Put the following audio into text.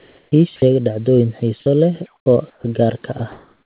Ii sheeg dhacdooyin xiiso leh oo agagaarka ah